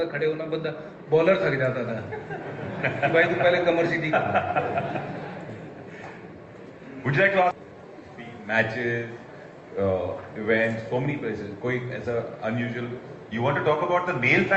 था खड़े होना बंदा बॉलर थक जाता था कि भाई तू पहले कमर सीधी Would you like to ask matches, uh, events, so many places? कोई ऐसा unusual? You want to talk about the male